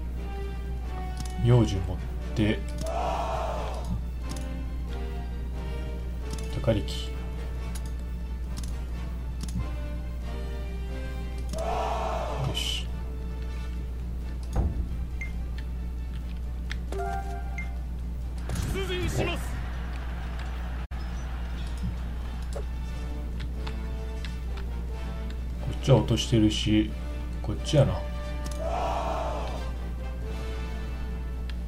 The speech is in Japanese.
小銃持って高力よしこっちは落としてるしこっちやな